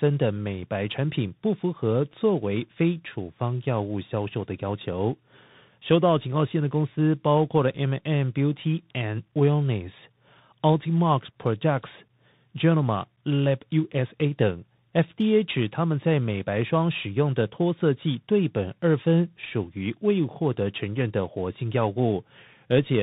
酚的美白产品不符合作为非处方药物销售的要求。收到警告信的公司包括了 M&M Beauty and Wellness、u l t i m a r k Products、g e r o a m a Lab USA 等。FDA 指，他们在美白霜使用的脱色剂对苯二酚属于未获得承认的活性药物，而且